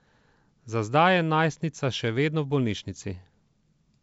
Za zdaj je najstnica še vedno v bolnišnici.